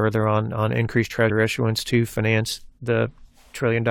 further on, on increased treasury issuance to finance the trillion